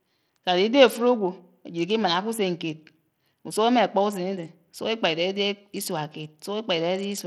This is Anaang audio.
sádé ídegé afurògwò ájid íkímáná usenkéd, usugó émá ékpá usenídé, usuk ékpá idágá édégé ísuá kéd, usuk ékpá ídágá édégé ísuá